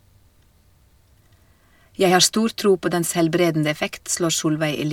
- Jeg har stor tro på dens helbredende effekt, slår Solveig